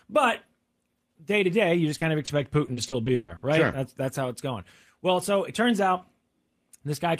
But day to day, you just kind of expect Putin to still be there, right? Sure. That's that's how it's going. Well, so it turns out this guy